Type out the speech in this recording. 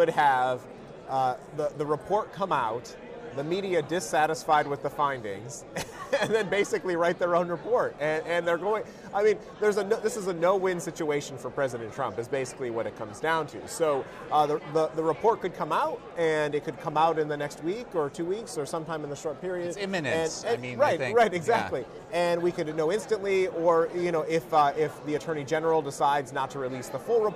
have uh, the, the report come out the media dissatisfied with the findings and then basically write their own report. And, and they're going, I mean, there's a no, this is a no-win situation for President Trump is basically what it comes down to. So uh, the, the, the, report could come out and it could come out in the next week or two weeks or sometime in the short period. It's imminent. And, and, I mean, right, I think, right, exactly. Yeah. And we could know instantly or, you know, if, uh, if the Attorney General decides not to release the full